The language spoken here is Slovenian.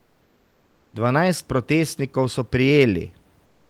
Dvanajst protestnikov so prijeli.